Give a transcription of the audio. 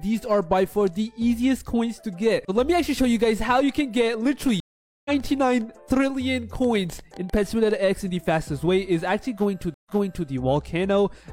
these are by far the the easiest coins to get. But let me actually show you guys how you can get literally 99 trillion coins in Pet Simulator X in the fastest way is actually going to the volcano.